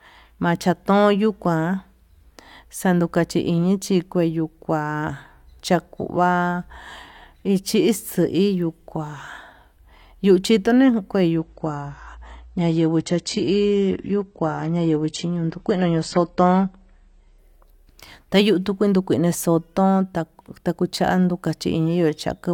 machatoyo kuan xhandu kachi iñi kueyo kua chaku va'a, vichi xii yuu kua yuu chitonoi kueyuu kua ñayeguo chachi yuu kua ñayenguo chiño yukie chinoxoto teyuu tuu kue kui kuinoxoto, takuchando kachiniyo takukuei